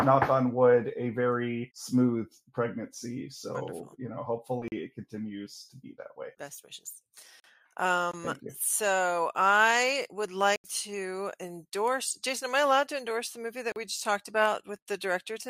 knock on wood, a very smooth pregnancy. So, Wonderful. you know, hopefully it continues to be that way. Best wishes. Um, so I would like to endorse Jason. Am I allowed to endorse the movie that we just talked about with the director